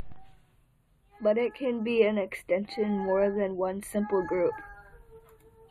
But it can be the extension of more than one simple group.